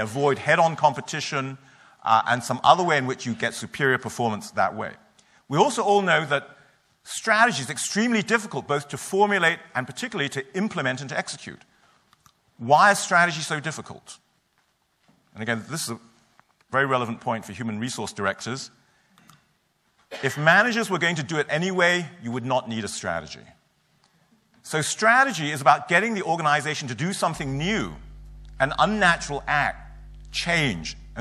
avoid head on competition uh, and some other way in which you get superior performance that way. We also all know that strategy is extremely difficult both to formulate and particularly to implement and to execute. Why is strategy so difficult? And again, this is a very relevant point for human resource directors. If managers were going to do it anyway, you would not need a strategy. So, strategy is about getting the organization to do something new, an unnatural act, change.